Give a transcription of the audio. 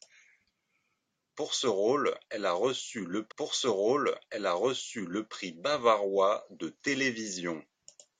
Pour ce rôle, elle a reçu le Prix bavarois de télévision.